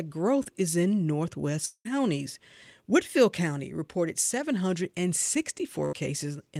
growth is in Northwest counties. Whitfield County reported 764 cases in